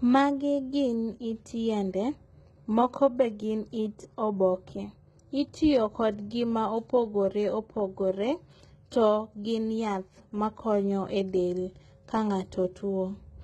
Magi gin yit yiende moko be gin yit oboke, itiyo kodgi ma opogore opogore to gin yath makonyo e del ka ng'ato tuo,